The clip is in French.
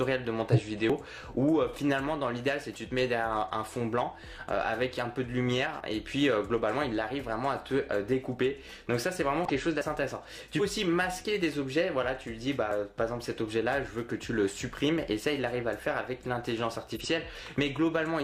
de montage vidéo où finalement, dans l'idéal, c'est tu te mets un, fond blanc avec un peu de lumière et puis globalement, il arrive vraiment à te découper. Donc ça, c'est vraiment quelque chose d'assez intéressant. aussi masquer des objets. Voilà, tu lui dis, bah, par exemple, cet objet-là, je veux que tu le supprimes et ça, il arrive à le faire avec l'intelligence artificielle mais globalement